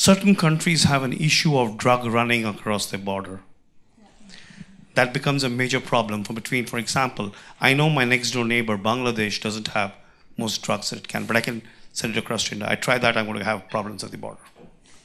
Certain countries have an issue of drug running across their border. That becomes a major problem for between, for example, I know my next door neighbor, Bangladesh, doesn't have most drugs that it can, but I can send it across to India. I try that, I'm going to have problems at the border.